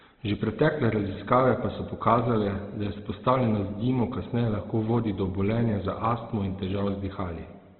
Že pretekle raziskave pa so pokazale, da izpostavljenost dimu kasneje lahko vodi do obolenja za astmo in težav z dihali.